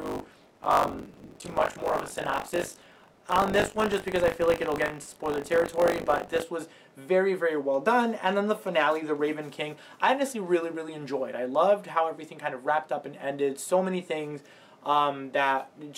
through um, too much more of a synopsis on this one just because I feel like it'll get into spoiler territory, but this was very, very well done. And then the finale, The Raven King, I honestly really, really enjoyed. I loved how everything kind of wrapped up and ended. So many things um, that